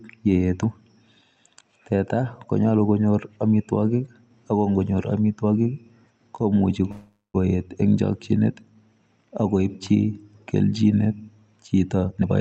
ye eetu ,teta konyaluu konyoor amitwagiik ako ingonyoor amitwagiik ii komuchei koyeet eng chakyineet ak koipchii keljineet chitoo nebae